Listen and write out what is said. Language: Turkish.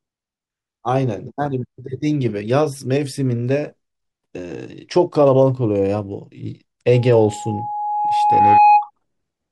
Aynen. Yani dediğin gibi yaz mevsiminde e, çok kalabalık oluyor ya bu. Ege olsun işte ne bileyim.